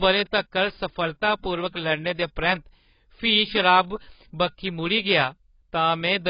बʼरें तक्कर सफलतापूर्वक लड़ने दे परैंत्त फ्ही शराबै बक्खी मुड़ी गेआ तां में